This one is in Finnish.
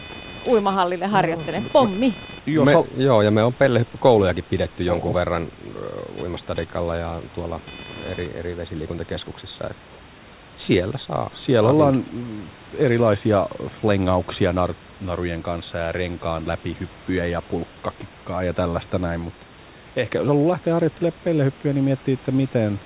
uimahallille no, harjoittelemaan. No, Pommi! Jos me, Joo, ja me on pellehyppykoulujakin pidetty jonkun oh. verran uimastadikalla ja tuolla eri, eri vesiliikuntakeskuksissa. Että siellä saa. Siellä ollaan linkit. Mm, erilaisia flengauksia nar, narujen kanssa ja renkaan läpihyppyjä ja pulkkakikkaa ja tällaista näin, mutta ehkä jos haluaa lähteä harjoittelemaan pellehyppyjä, niin miettii, että miten